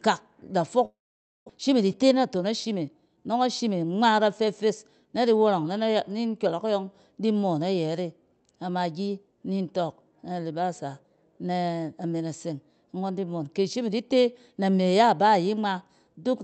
nkak da fok Shim idi te naton a shi me nↄng ashime ngma ada fɛ nkak da fok ba. Shim idi te naton a shi me nↄng ashime ngma ada fɛ fes, na di wↄrↄng na naya-ni nkyↄrↄk e yↄng di moon ayɛt e. A magi ni ntↄk, nɛ albasa nɛ name naseng ni ngↄn di moon. Ki ishim idi te name yaba ayi ngma, duk